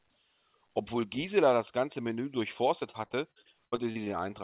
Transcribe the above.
Obwohl Gisela das ganze Menü durchforstet hatte, konnte sie den Eintrag